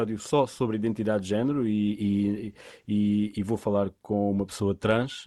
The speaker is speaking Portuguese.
só sobre identidade de género e, e, e, e vou falar com uma pessoa trans,